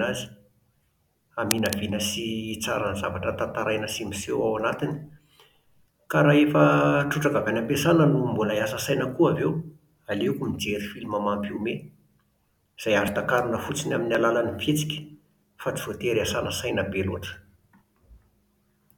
azy. Haminavina sy hitsara ny zavatra tantaraina sy miseho ao anatiny. Ka raha efa trotraka avy any am-piasana no mbola hiasa saina koa avy eo, aleoko mijery filma mampihomehy izay azo takarina fotsiny amin'ny alalan'ny fihetsika fa tsy voatery hiasana saina be loatra.